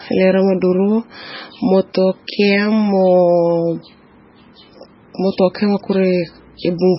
leuro me doro mo to kem, mo to kem va kur e bung